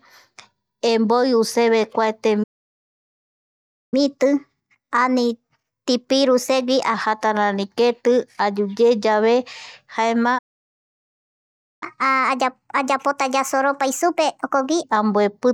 embou seve kua temiti ani tipiru segui ajata rari keti ayuyeyave jaema ayapota yasoropai supe jokogui amboepita